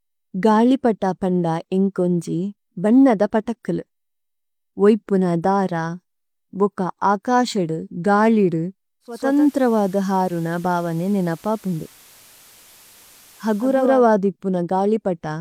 ഗാലിപടാ പണദാ ഇംകംജി ബണനദ പടകലി, വഈപന ദാരാ, ഗഊകാ ആകാശിഡി ഗാലിഡി സവതംതരവാദ ഹാരണാ ഭാവന� ഹഗരവാദിപന ഗാലിപടാ